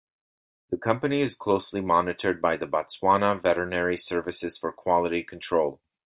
The company is closely monitored by the Botswana Veterinary Services for quality control.